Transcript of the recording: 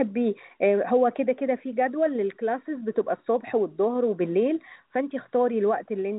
تحبيه آه، هو كده كده في جدول للكلاسز بتبقى الصبح والظهر وبالليل فانت اختاري الوقت اللي انت